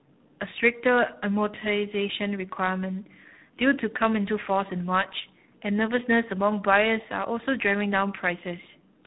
a stricter amortisation requirement due to come into force in March and nervousness among buyers are also driving down prices